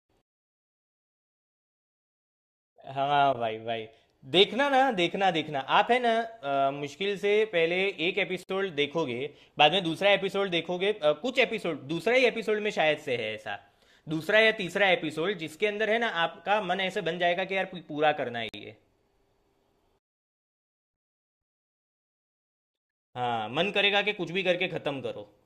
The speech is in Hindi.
हाँ भाई भाई देखना ना देखना देखना आप है ना अ, मुश्किल से पहले एक एपिसोड देखोगे बाद में दूसरा एपिसोड देखोगे अ, कुछ एपिसोड दूसरा ही एपिसोड में शायद से है ऐसा दूसरा या तीसरा एपिसोड जिसके अंदर है ना आपका मन ऐसे बन जाएगा कि यार पू- पूरा करना ही है हाँ मन करेगा कि कुछ भी करके ख़त्म करो